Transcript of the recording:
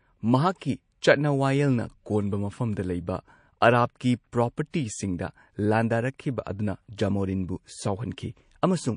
ꯃꯍꯥꯛꯀꯤ ꯆꯠꯅ ꯋꯥꯌꯦꯜꯅ ꯀꯣꯟꯕ ꯃꯐꯝꯗ ꯂꯩꯕ ꯑꯔꯥꯕꯀꯤ ꯄ꯭ꯔꯣꯄꯔꯇꯤꯁꯤꯡꯗ ꯂꯥꯟꯗꯥꯔꯛꯈꯤꯕ ꯑꯗꯨꯅ ꯖꯥꯃꯣꯔꯤꯟꯕꯨ ꯁꯥꯎꯍꯟꯈꯤ ꯑꯃꯁꯨꯡ